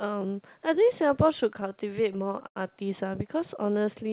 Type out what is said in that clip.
um I think Singapore should cultivate more artists ah because honestly